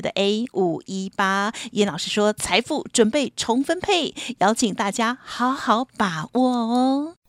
的 a 五一八。叶老师说，财富准备重分配，邀请大家好好把握哦。